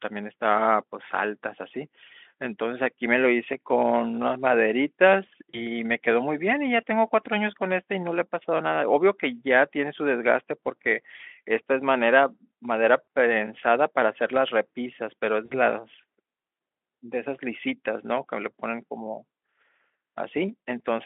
también está pues altas así. Entonces aquí me lo hice con unas maderitas y me quedó muy bien y ya tengo cuatro años con esta y no le ha pasado nada. Obvio que ya tiene su desgaste porque esta es manera, madera prensada para hacer las repisas, pero es las, de esas lisitas, ¿no? Que le ponen como así. Entonces